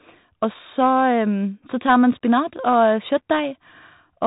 Og så så tar man spinat og kjøttdeig og